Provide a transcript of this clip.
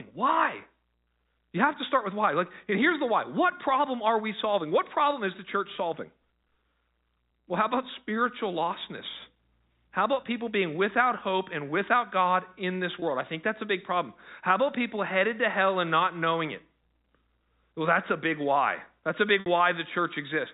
Why? You have to start with why. Like, and here's the why. What problem are we solving? What problem is the church solving? Well, how about spiritual lostness? How about people being without hope and without God in this world? I think that's a big problem. How about people headed to hell and not knowing it? Well, that's a big why. That's a big why the church exists.